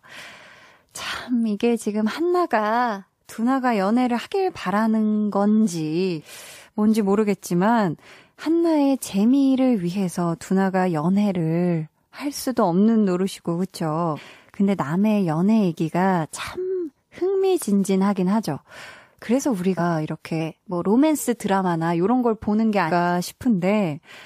참 이게 지금 한나가 두나가 연애를 하길 바라는 건지 뭔지 모르겠지만 한나의 재미를 위해서 두나가 연애를 할 수도 없는 노릇이고 그렇죠. 근데 남의 연애 얘기가 참 흥미진진하긴 하죠. 그래서 우리가 이렇게 뭐 로맨스 드라마나 이런 걸 보는 게 아닐까 싶은데